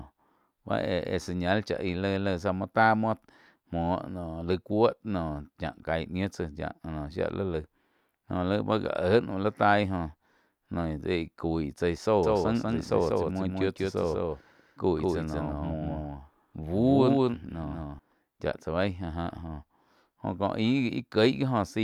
báh éh-éh señal chá aí laig-laig zá muo tá muoh muoh laig cuó noh chá caí ñiu tsáh joh shía li laig jóh laih báh gá éh có li taig óh noi aí coi zóh zain tsá zóh chái uin chiu tsá zó cói tsá noh muó buh noh chá tsá beí áh jáh jóh kó aig gi íh cuio máhh zaí